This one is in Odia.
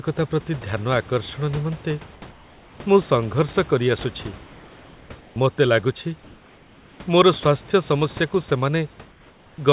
ପ୍ରତି ଧ୍ୟାନ ଆକର୍ଷଣ ନିମନ୍ତେ ମୁଁ ସଙ୍ଘର୍ଷ କରିଆସୁଛି, ମୋତେ ଲାଗୁଛି, ମୋର ସ୍ୱାସ୍ଥ୍ୟ ସମସ୍ୟାକୁ ସେମାନେ